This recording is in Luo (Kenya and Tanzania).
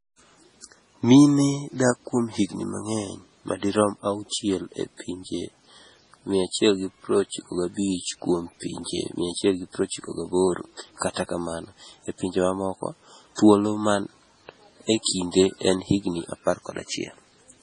Mine dak kuom higni mang'eny madirom auchiel e pinje 195 kuom pinje 198 Kata kamano, e pinje mamoko, thuolo man e kinde en higni 11.